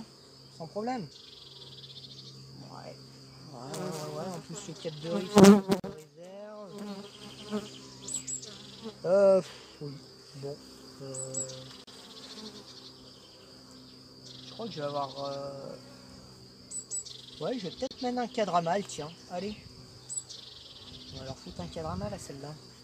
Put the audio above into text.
sans problème. Ouais. Ouais, en plus le cadre de réserve. Euh, oui, bon. Euh. Je crois que je vais avoir... Euh. Ouais, je vais peut-être mettre un cadre à mal, tiens. Allez. On va leur foutre un mal à celle-là.